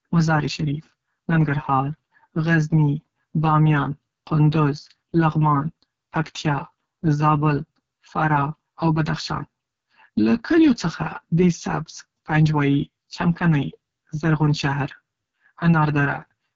مزار شریف، ننګرهار، غزني، بامیان، کندز، لغمان، پکتیا، زابل، فراه، او بدخشان. له کلیو څخه: ده سبز، پنجوایي، چمکني، زرغون‌شهر، اناردره،